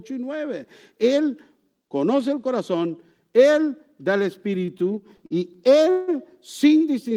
8 y 9. Él conoce el corazón, Él da el Espíritu y Él, sin distinción